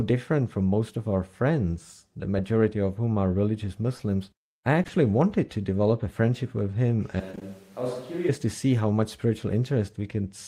different from most of our friends, the majority of whom are religious Muslims, I actually wanted to develop a friendship with him and I was curious to see how much spiritual interest we can